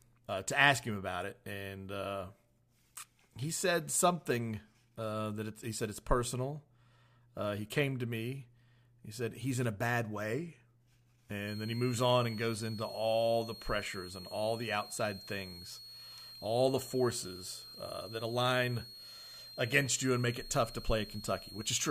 uh, to ask him about it, and uh, he said something uh, that he said it's personal. Uh, he came to me. He said he's in a bad way, and then he moves on and goes into all the pressures and all the outside things, all the forces uh, that align against you and make it tough to play at Kentucky, which is